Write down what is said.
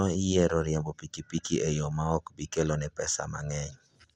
yiero riembo pikipiki e yo ma ok bi kelone pesa mang'eny.